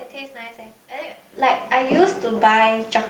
it taste nice leh I think like I used to buy